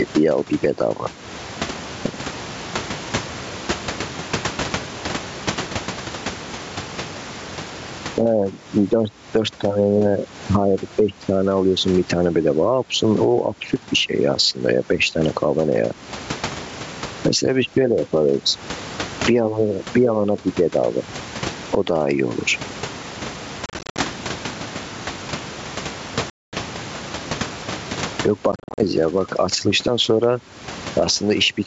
bir al bir bedava. Evet, dört, dört tane hayır beş tane alıyorsun bir tane bedava. Absın, o absürt bir şey aslında ya. Beş tane kahve ne ya? Mesela biz şöyle yaparız. Bir alana bir, alana bir bedava. O daha iyi olur. Yok batmayız ya. Bak açılıştan sonra Aslında iş